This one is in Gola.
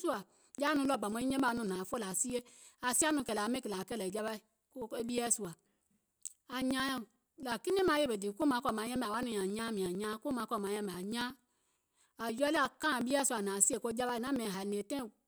sùȧ jaȧ nɔŋ ɗɔɔ bȧ maŋ nyiŋ yɛmɛ̀ aŋ fòlȧ aŋ hnȧŋ aŋ sie, aŋ siȧ nɔŋ kɛ̀lɛ̀ɛ̀ aŋ kìlȧ aŋ kɛ̀ɛ̀ ɓieɛ̀ sùȧ aŋ nyaaŋ nyȧŋ nȧȧŋ kinɛiŋ maŋ yèwè dìì kui maŋ kɔ̀ maŋ nyiŋ yɛmɛ̀, ȧŋ woȧ nɔŋ nyȧȧŋ nyaaŋ mìàŋ nyaaŋ, kuŋ maŋ kɔ̀ maŋ yɛ̀mɛ̀ aŋ nyaaŋ ȧŋ ready aŋ kààìŋ bieɛ̀ sùȧ aŋ hnȧŋ aŋ sìè jawaì è naŋ mɛ̀iŋ haì ngèè aŋ nyaaŋ nyȧŋ yaȧ mɛ̀iŋ jìwà sùȧ nyùùŋ ɓieɛ̀ sùȧ, sɔɔ̀ ȧŋ naŋ kiȧ gè anyùùŋ ko fàà wɛɛ̀ŋ, wo gomɛŋtìɔ naŋ tùɔ̀ŋ anyùùŋ, wèè aŋ kui ka aŋ nyaaŋ bi aŋ nyiŋ noo gè, aŋ naŋ kɔ̀ taìŋ gbìŋ ȧŋ yaȧ ɓùlìè gboo weè nyiŋ, ȧŋ mɛ̀iŋ nìȧŋ tiinȧŋ ȧŋ naŋ fòlò, ȧŋ yaȧ nɔŋ hìnìè ko nɛ̀ɛ̀ŋ nyiŋ niìŋ maŋ dùȧŋ dùaŋ, ȧŋ dùȧŋ ȧŋ naaŋ yèwè ȧŋ naŋ jòwò ko jawaì, ɗɔɔ jiɛ̀jiɛ̀ miɛ̀ŋ lii wèè ka yɛ̀mɛ̀ nyaaŋ, kɛɛ ko màŋfàla maŋ yɛ̀mɛ̀ nyaaŋ, wò hnȧŋ nɔŋ siȧ nɔŋ kɛ̀lɛ̀ɛ̀ wo kìlȧ wo kɛ̀ɛ̀ ɓieɛ̀ sùȧ.